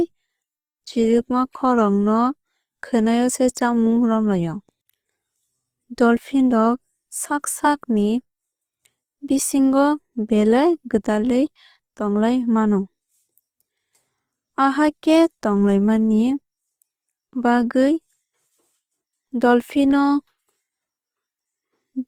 chirwgma khorang no khwnai o se chamung rom lai o. Dolphine rok sak sak ni bisingo belai gwdalawui tonglai mano. Ahai khe tonglamaini bagwui dolphin no